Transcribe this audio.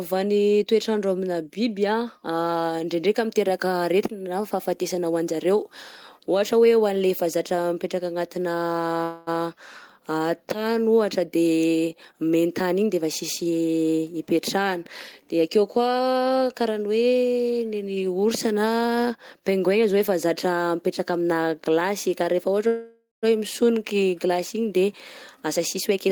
fiovaovan'ny toetr'andro aminà biby a ndraindraika miteraka aretina na fahafatesana ho anjareo ohatra hoe ho an'ilay efa zatra mipetraka agnatinà tany ohatra de main-tany igny de efa sisy ipetrahana de akeo koa karaha ny hoe ny an'ny ours na pingouin zao efa zatra mipetraka aminà glasy ka rehefa ohatra hoe misoniky i glace igny de lasa sisy hoe akaiza